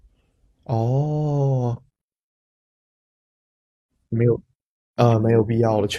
哦，没有呃，没有必要了，确